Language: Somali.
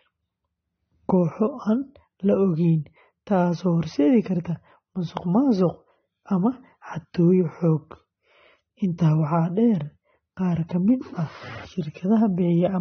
kooxo aan la oggolayn, taasoo horseedi karta musuqmaasuq ama xatooyo xog. Intaa waxaa dheer, qaar kamid ah shirkadaha bixiya